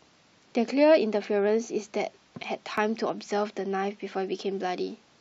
the clear interference is that had time to observe the knife before it became bloody